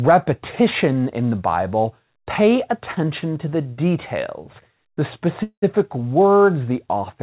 repetition in the Bible, pay attention to the details, the specific words the author